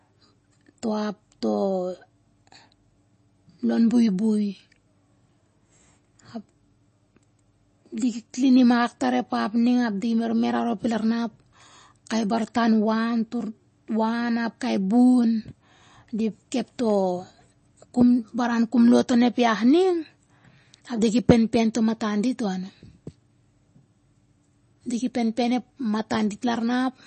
to ap to lon buibui, ap diki klinim akak tar ep ap ning ap di mermer aropi larna ap kai bar tan wan tor wan ap kai bun di kep to kum baran kumlot onep ia ning ap diki penpen to matan dit on diki penpen ep matan dit larna ap